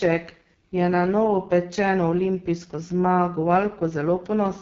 je na novopečeno olimpijsko zmagovalko zelo ponosen.